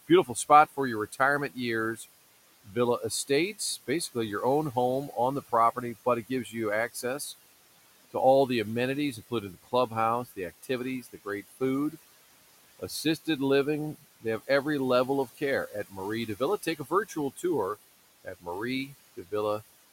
Beautiful spot for your retirement years. Villa Estates, basically your own home on the property, but it gives you access to all the amenities, including the clubhouse, the activities, the great food assisted living. They have every level of care at Mari de Villa. Take a virtual tour at maridevilla.com.